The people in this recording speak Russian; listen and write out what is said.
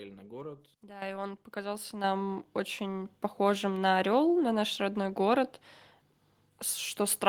на город. Да, и он показался нам очень похожим на Орел, на наш родной город, что